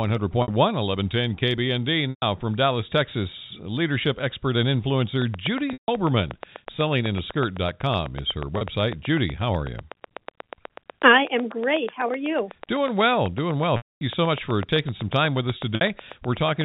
100.1, 1110 KBND. Now from Dallas, Texas, leadership expert and influencer Judy Hoberman. Sellinginaskirt.com is her website. Judy, how are you? I am great. How are you? Doing well, doing well. you so much for taking some time with us today. We're talking